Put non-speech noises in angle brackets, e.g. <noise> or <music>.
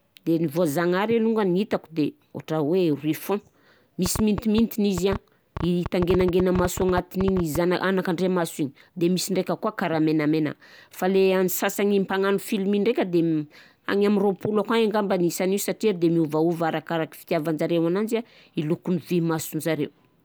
de ny voazagnahary alongany hitako de ohatra hoe roy foagna misy mintimintin'izy an i tangenangena-maso agnatiny igny, i zana- anakandriamaso igny, de mis koà karah menamena fa le an'ny sasagny mpagnano film i ndraika de <hesitation> agny amin'ny roapolo akagny ngamba isan'io satria de miovaova arakaraky fitiavanjareo ananjy a i lokon'ny vy masonjareo.